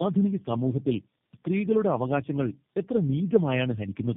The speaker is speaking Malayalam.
ആധുനിക സമൂഹത്തിൽ സ്ത്രീകളുടെ അവകാശങ്ങൾ എത്ര നീചമായാണ് ഹനിക്കുന്നത്!